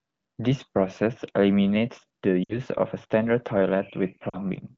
This process eliminates the use of a standard toilet with plumbing.